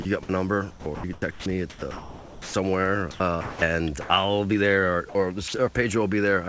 you got my number, or you can text me at the, uh, somewhere, uh, and I'll be there, or, or, or Pedro will be there.